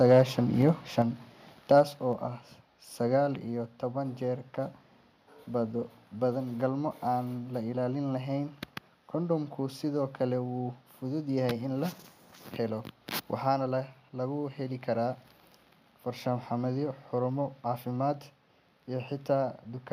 sagaashan iyo shan, taas oo ah sagaal iyo toban jeer ka badbaado badan galmo aan ilaalin lahayn. Kondhomku sidoo kale wuu fudud yahay in la helo, waxaana laga heli karaa farmashiyo, xarumo caafimaad, iyo xitaa